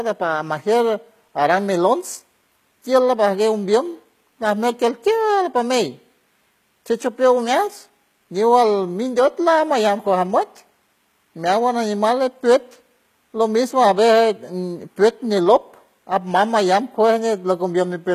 par majiere aram melons tiola bague umbiolm amet ti altiiuuul po mey tichipiold meas niugal mindiold la am mayam cuaja muat meawand animale peet lo mismo a veces en pett nilok apmam mayam cuejen ñer loque nipelara